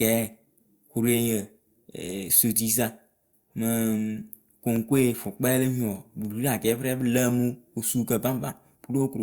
kʊroŋyǝ ee sutuisa mɨ koŋkoe, fɔkpɛ leni wɔɔ pɨri rɨ akpǝ rɛ pɨ lǝǝmɨ osuukǝ baŋba pɨ lóo